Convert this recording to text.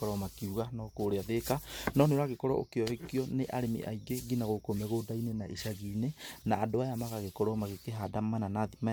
makĩuga no kũrĩa Thika no nĩ ũrakorwo ũkĩoyĩkio nĩ arĩmi aingĩ nginya gũkũ mĩgũnda-inĩ na icagi-inĩ na andũ aya magagĩkorwo magĩkĩhanda maya mananathi